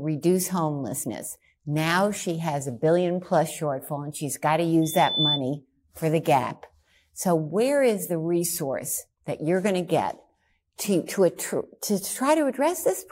reduce homelessness. Now she has a billion plus shortfall and she's got to use that money for the gap. So where is the resource that you're going to get to, to, attr- to try to address this